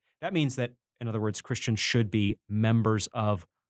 That means that, in other words, Christians should be members of